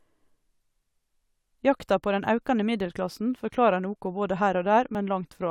Jakta på den aukande middelklassen forklarar noko både her og der, men langt frå